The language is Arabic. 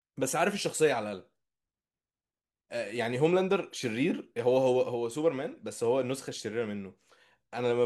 بس عارف الشخصيه على الاقل آه، يعني هوملاندر شرير هو هو هو سوبرمان بس هو النسخه الشريره منه انا لما